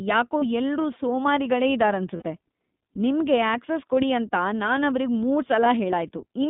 ಯಾಕೋ ಎಲ್ರೂ ಸೋಮಾರಿಗಳೇ ಇದಾರನ್ಸುತ್ತೆ. ನಿಮ್ಗೆ ಅಕ್ಸೆಸ್‌ ಕೊಡಿ ಅಂತ ನಾನವ್ರಿಗ್‌ ಮೂರ್ಸಲ ಹೇಳಾಯ್ತು,